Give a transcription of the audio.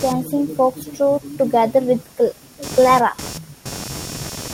dancing foxtrot together with Clara.